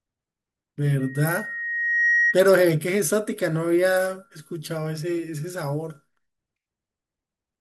¿Verdad? Pero se ve que es exótica, no había escuchado ese, ese sabor.